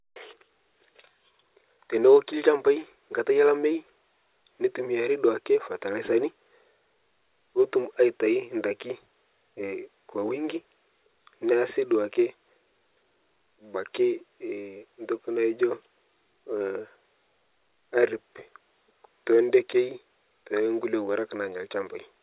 Tonooki lchampai nkata elamei neitumiari abaki duake fatalaizani pootum aitai ndakii kwa wingi neasi abki duake ntoki naijoo arip to ndegei telkulie owarak enya lshampai.